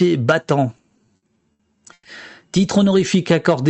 Battant. Titre honorifique accordé